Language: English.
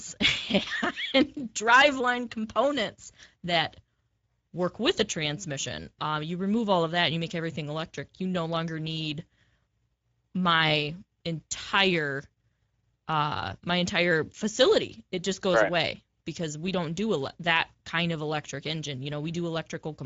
and driveline components that work with a transmission. Um, you remove all of that and you make everything electric. You no longer need my entire uh, my entire facility. It just goes right. away because we don't do ele- that kind of electric engine. You know, we do electrical